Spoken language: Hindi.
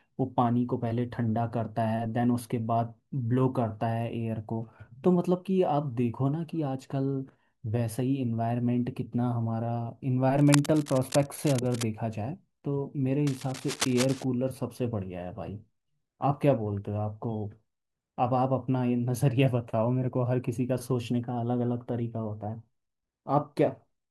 वो पानी को पहले ठंडा करता है देन उसके बाद ब्लो करता है एयर को तो मतलब कि आप देखो ना कि आजकल वैसा ही इन्वायरमेंट कितना हमारा इन्वायरमेंटल प्रोस्पेक्ट से अगर देखा जाए तो मेरे हिसाब से एयर कूलर सबसे बढ़िया है भाई आप क्या बोलते हो आपको अब आप अपना ये नजरिया बताओ मेरे को हर किसी का सोचने का अलग अलग तरीका होता है आप क्या